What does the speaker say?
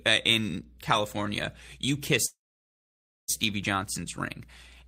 uh, in California, you kiss Stevie Johnson's ring.